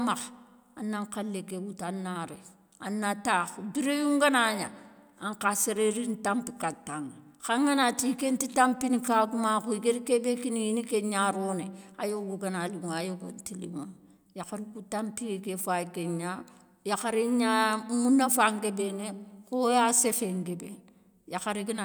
makha, ana nkhalé ké woutou ana réy ana takhou, biréyou ngana gna ankha séré rini tampi katanŋa, kha anganati iké nti tampini kagoumakhou igari kébé kiniya ini kégna ronéy ayogo gana linŋo, ayogo nti linŋono. Yakharou kou tampiyé ké fayi kégna. Yakharé gna mounafa nguébéni khoyasséfé nguébéni. Yakharé gana